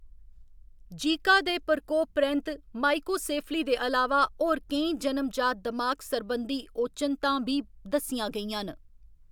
Zika दे प्रकोप परैंत्त माइक्रोसेफली दे अलावा होर केईं जनम जात दमाग सरबंधी ओचनतां बी दस्सियां गेइयां न।